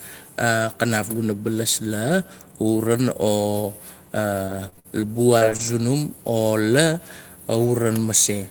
kanaf guna balas la uran o la bual sunum. o la uran mase.